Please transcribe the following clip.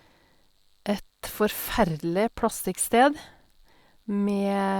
Et forferdelig plastikksted med...